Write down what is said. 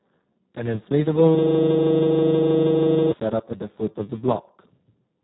an inflatable set up at the food of the block